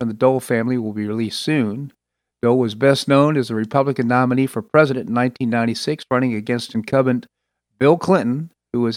from the Dole family will be released soon. Dole was best known as the Republican nominee for president in 1996, running against incumbent Bill Clinton, who was